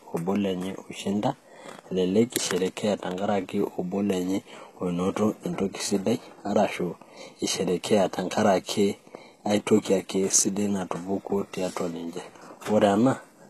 obo lenye oishinda elelek isherekea tenkarake obo lenye onoto entoki sidai arashu isherekea tenkaraki aetoki ake sidai natupukuo tiatua ninche ore ena